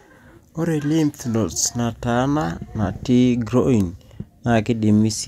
ore lymph nodes nataana nati groin na kindimi c